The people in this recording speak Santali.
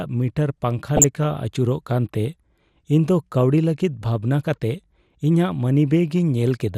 ᱢᱤᱴᱟᱨ ᱯᱟᱝᱠᱷᱟ ᱞᱮᱠᱟ ᱟᱹᱪᱩᱨᱚᱜ ᱠᱟᱱᱛᱮ ᱤᱧᱫᱚ ᱠᱟᱹᱣᱰᱤ ᱞᱟᱹᱜᱤᱫ ᱵᱷᱟᱵᱽᱱᱟ ᱠᱟᱛᱮ ᱤᱧᱟᱹᱜ ᱢᱟᱱᱤᱵᱮᱹᱜ ᱤᱧ ᱧᱮᱞ ᱠᱮᱫᱟ